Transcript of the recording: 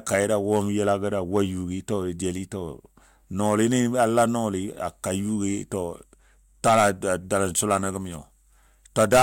kai ja wɔm yɨlagɔ ja wa yugi to jeli to nɔɔlini a laa nɔɔlɨ ka yugi to a taal a daləng sulanɔ gəm nyo twa